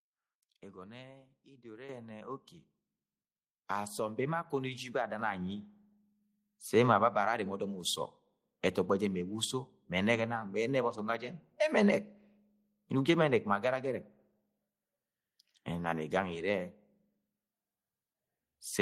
ẹgọnẹ idoro irẹnẹoke asọm bẹ emo akono uji bẹ adana anyi, sẹ ẹmo ababẹ ara areme ọdọm usọ ẹtọgbọ jẹ mẹ ẹwa uso, mẹ ẹnẹgẹ nang mẹ ẹnẹp ọsọm ga jẹn ẹmẹ ẹnẹk inuk jẹ ẹmẹ ẹnẹk ma gẹragẹrẹk, ẹnani gangẹ irẹ sẹ.